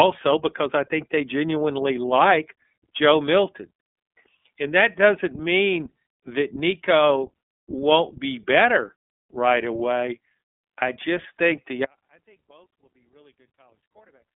also because I think they genuinely like Joe Milton, and that doesn't mean that Nico won't be better right away. I just think the